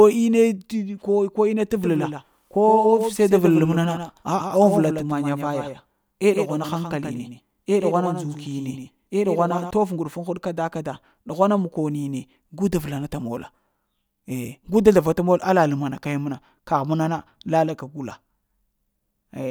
ko ine t'ko ine t'vəla ko ofise da vəlel məna na? Ha awuŋ vəla t'maŋ vaya eh ɗughwana hankaline eh ɗughwana ndzuki ne eh ɗughwana tof ŋguɗufun huɗ kada-kada, ɗughwana makoni ne, gu da vəla na ta mola, eh gu da zlava ta mol alla ləema na kaya məna, kah məna na, lala k'gula eh,